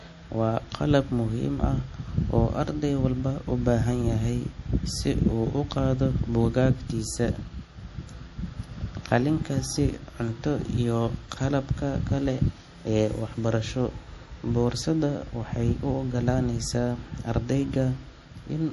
waa qalab muhiim ah oo arday walba u baahan yahay si uu u qaado buugaagtiisa, qalinkiisa, cunto, iyo qalabka kale ee waxbarasho. Boorsada waxay u oggolaanaysaa ardayga